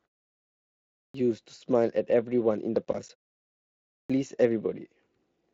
used to smile at everyone in the past please everybody